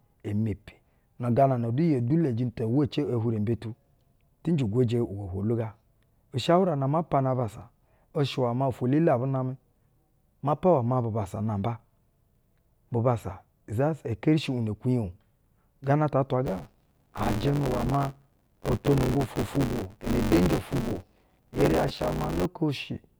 e mepi nu gana na du yee suleji ta uwa ci ehwurembe tu tɛ njɛ ugwoje iwɛ ohwolu ga. Ushawura na ama pana abassa, ushɛ iwɛ maa, ofwo-elele na abu namɛ, mapa iwɛ maa bubassa namba bubassa izasa, e keri shi bu ne ekwunyi o. gana ta atwa ga, a jɛmɛ iwɛ maa o tonogo ofwo-ufwu gwo, ne edenji ofwugwo. I eri ya sha maa nekeshi.